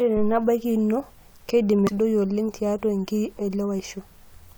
tenebaiki ino, keidim aisudoi oleng' tiatua nkiri elewaisho.